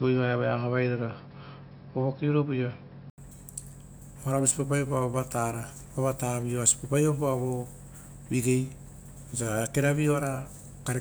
sipoiva evoia avarara, ovo kirovaia oaravu sipopaepoo vavatara, osia eakeravi oara